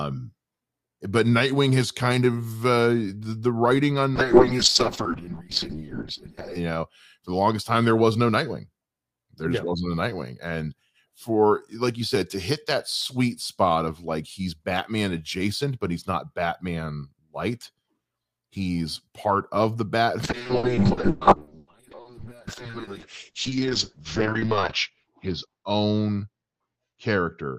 but Nightwing has kind of uh, the, the writing on Nightwing has suffered in recent years. It you know for the longest time there was no Nightwing, there just yeah. wasn't a Nightwing, and for like you said to hit that sweet spot of like he's Batman adjacent, but he's not Batman light. He's part of the Bat family, but not reliant on the Bat family. Like he is very much his own character,